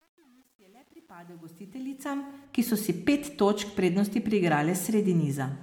Tretji niz je le pripadel gostiteljicam, ki so si pet točk prednosti priigrale sredi niza.